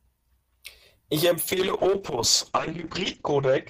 Ich empfehle Opus, einen Hybridcodec,